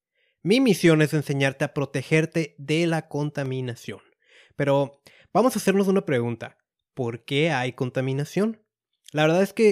Mi misión es enseñarte a protegerte de la contaminación. Pero vamos a hacernos una pregunta. ¿Por qué hay contaminación? La verdad es que